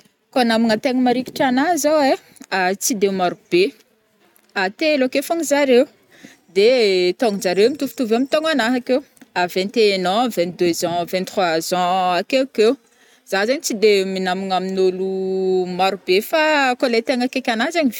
Koa namagna tegna marikitry ana zao ai, tsy de maro be, a telo ake fôgna zare, de taognonjareo mitovitovy am taognona akeo, vingt et un an vingt deux ans vingt trois ans akeokeo, za zegny tsy de minamagna amignôlo maro be fa kô le tegna akaiky ana zegny